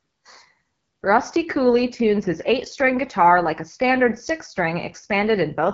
Rusty Cooley tunes his eight-string guitar like a standard six-string expanded in both